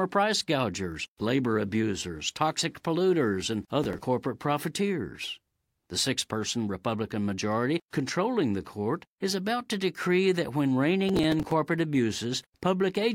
price gougers, labor abusers, toxic polluters, and other corporate profiteers. The six person Republican majority controlling the court is about to decree that when reining in corporate abuses, public